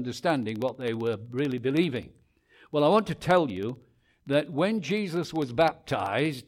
understanding what they were really believing. Well, I want to tell you that when Jesus was baptized,